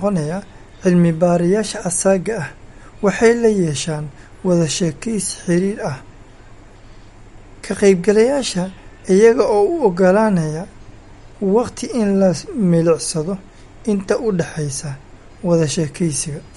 noqnoqonaya - cilmi-baarayaasha asaagga ah waxay la yeeshaan wada-sheekeysi xiriir ah ka qaybgalayaasha, iyaga oo u oggolaanaya waqti in la milicsado inta u dhaxaysa wada sheekaysiga.